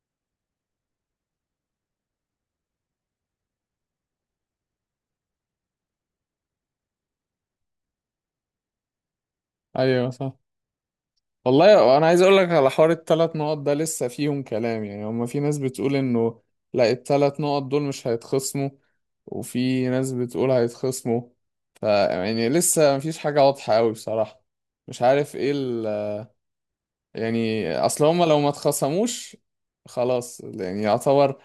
ايوه صح والله انا عايز اقول لك على حوار الثلاث نقط ده لسه فيهم كلام يعني هما في ناس بتقول انه لا الثلاث نقط دول مش هيتخصموا وفي ناس بتقول هيتخصموا ف يعني لسه مفيش حاجة واضحة قوي بصراحة مش عارف ايه ال... يعني اصل هما لو ما اتخصموش خلاص يعني يعتبر